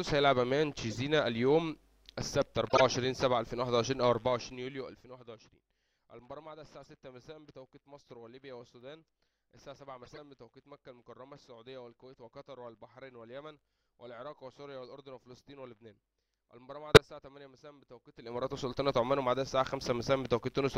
هيلعب أمام تشيزينا اليوم السبت 24 7 2021 أو 24 يوليو 2021 المباراة ميعادها الساعة 6 مساء بتوقيت مصر وليبيا والسودان الساعة 7 مساء بتوقيت مكة المكرمة السعودية والكويت وقطر والبحرين واليمن والعراق وسوريا والأردن وفلسطين ولبنان المباراة ما عدا الساعة 8 مساء بتوقيت الإمارات وسلطنة عمان وما عدا الساعة 5 مساء بتوقيت تونس